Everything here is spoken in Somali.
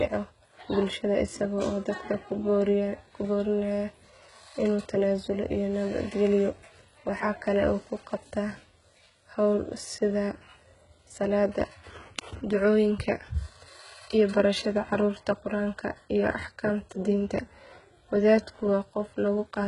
dhaco bulshada isaga oo dadka ku boorinaya isu tanaasul iyo nabadgalyo. Waxa kale oo uu qabtaa hawlo sida salaadda, ducooyinka, iyo barashada caruurta quraanka iyo axkaamta diinta. Wadaadku waa qof lagu